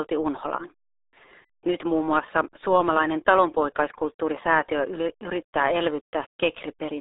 unholaan. Nyt muun muassa suomalainen talonpoikaiskulttuurisäätiö yrittää elvyttää kekriperinteen.